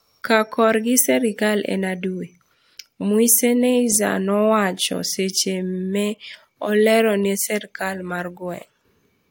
ka korgi (serikal) en adui. Mwiseneza nowacho seche me olero ni sirikal ma gwenge